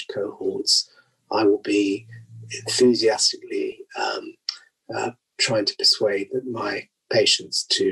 cohorts, I will be enthusiastically um, uh, trying to persuade that my patients to